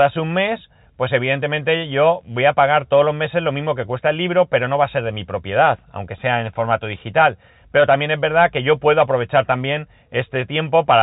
tardase un mes, pues evidentemente yo voy a pagar todos los meses lo mismo que cuesta el libro, pero no va a ser de mi propiedad, aunque sea en formato digital. Pero también es verdad que yo puedo aprovechar también este tiempo para